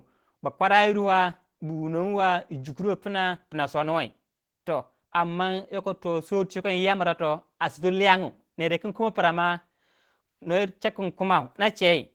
bakwara yirwa bu wunon wa yi jukroh puno punah son wai. toh yokoh ton souri tu inyiyambra toh a toson liyangu ner wukum koh ma pra ma noh yicha lein kuma na chei.